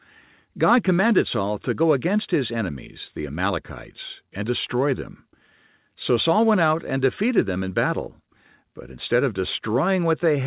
God commanded Saul to go against his enemies, the Amalekites, and destroy them. So Saul went out and defeated them in battle. But instead of destroying what they